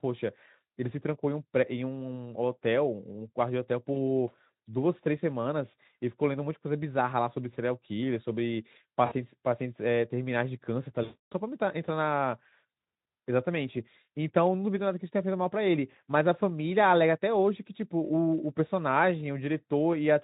poxa, ele se trancou em um, pré- em um hotel, um quarto de hotel por duas, três semanas e ficou lendo um monte de coisa bizarra lá sobre serial killer, sobre pacientes, pacientes eh, terminais de câncer, tá Só pra me tá- entrar na. Exatamente. Então, não duvido nada que isso tenha feito mal pra ele. Mas a família alega até hoje que, tipo, o, o personagem, o diretor e a